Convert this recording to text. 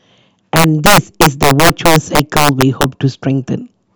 and this is the virtuous cycle we hope to strengthen